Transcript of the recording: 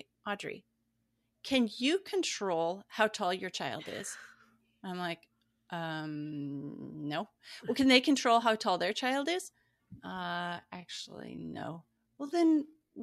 Audrey, can you control how tall your child is? I'm like, um, no. Well, can they control how tall their child is? Uh, actually, no. Well, then